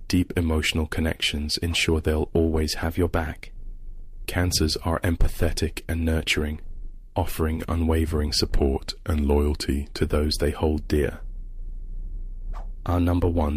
Deep emotional connections ensure they'll always have your back Cancers are empathetic and nurturing, offering unwavering support and loyalty to those they hold dear. Our number one